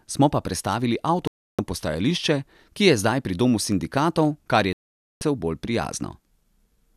smo pa prestavili avtobusno postajališče, ki je zdaj pri Domu sindikatov, kar je pešcev bolj prijazno.